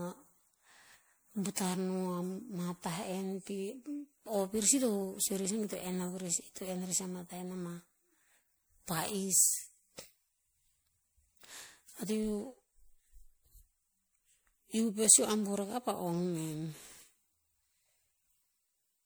no- butar no, ama tah enn pih o pir sih to, sue rer si bi to enn akuk rer si, to enn rer sii ama tah enn ama pa'iss. Ate iuh iuh, iuh pesio a boro, apa ong mem.